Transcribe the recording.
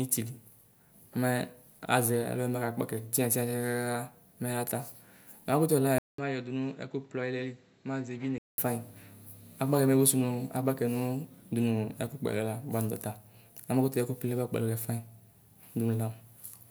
nɩtɩlɩ mɛ ɛzɛ ɛlʋɛ nɩkakpa kɛ tʋnya tʋnya kakakaa mɛ ata ɔmakʋtɔ lɛ amɛbɩ mayɔ dɔnʋ ɛkɔkplɔ ɩlɛlɩ mazɛvɩ ɩnɩ kɛ fanyɩ akpa kɛ mebʋsʋ nʋ akpa nʋ dɔnʋ ɛkɔkpɛlɩlɛ la bʋa naɖʋ ɔta amakʋtʋ yɔ ɛkʋkplɩlɛ kɔkpɛlʋ kɛ fanyɩ dɔnʋ